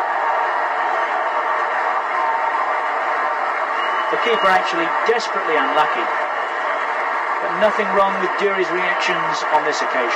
The keeper actually desperately unlucky, but nothing wrong with Durie's reactions on this occasion.